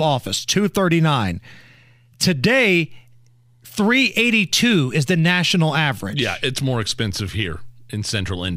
office, 239. Today, 382 is the national average. Yeah, it's more expensive here in central